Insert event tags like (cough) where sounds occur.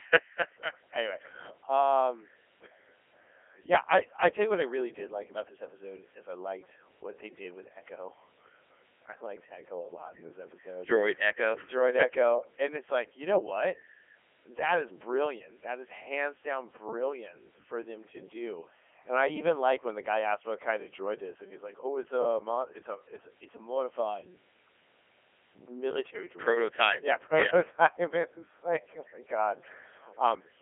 (laughs) so, anyway, um, yeah, I, I tell you what I really did like about this episode is I liked what they did with Echo. (laughs) I liked Echo a lot in this episode. Droid Echo. Droid (laughs) Echo. And it's like, you know what? That is brilliant. That is hands down brilliant for them to do. And I even like when the guy asks what kind of droid is, and he's like, "Oh, it's a mo- it's a it's it's a modified military droid prototype." Yeah, prototype, yeah. (laughs) and it's like, oh my god. Um,